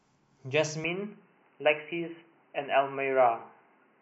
Jazmyne Lexis and Almyra